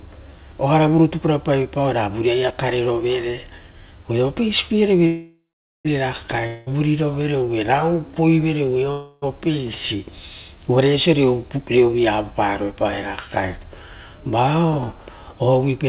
oaravurutu pura pao epao ra, vuriaiia kareroviro vere oo apeisi pierevire era kakaeto ra upoi vere or vuriaia karerovere, uvure viapaso reuvuia avaparoea o era kakaeto, vao oa uvuipara